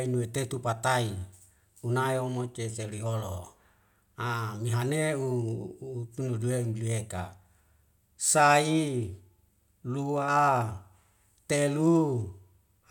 nuatetu patai unae omo mancia saliholo a mehane u u tundu bleaka sai, lua, telu,